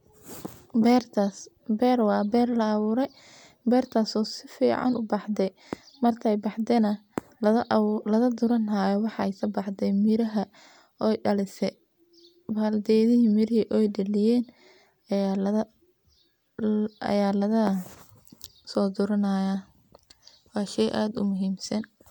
Bertas ber wa ber laabure. Bertas oo si feecan ubaxdee mar kay baxdeenaa lada abuu lada duran ha waxay sabaxdeen miraha oy dhaleese baal deediin miri oy dhaliyeen. Ayaa lada ayaa lada soo duranaya bashay aad u muhiimsan.